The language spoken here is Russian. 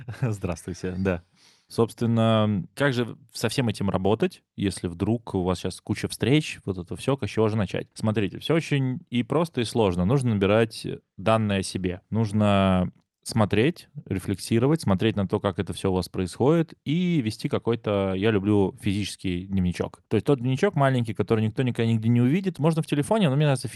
Здравствуйте, да. Собственно, как же со всем этим работать, если вдруг у вас сейчас куча встреч, вот это все, с чего же начать? Смотрите, все очень и просто, и сложно. Нужно набирать данные о себе. Нужно смотреть, рефлексировать, смотреть на то, как это все у вас происходит, и вести какой-то, я люблю физический дневничок. То есть тот дневничок маленький, который никто никогда нигде не увидит, можно в телефоне, но мне нравится